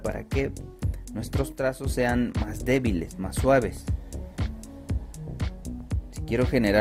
para que nuestros trazos sean más débiles, más suaves. Si quiero generar